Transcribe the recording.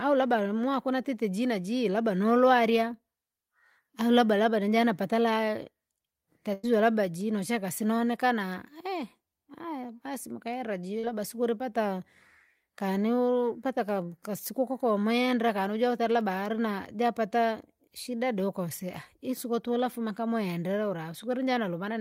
au labda limwaku natite jina jii labda nolwaya, au labda labda nijana patala! Tatizo labda jino shaka sinonekana aya basi mukaela jira labda siku ulipata, kani ulu- pata kab- kasiku kokomwendra kanaujota labda alina japata? Shida dokosea isiku tulafuma kamwe ndereura siku ulujana lumana